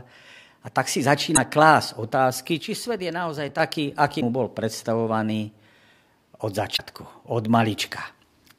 a tak si začína klás otázky, či svet je naozaj taký, aký mu bol predstavovaný od začiatku, od malička.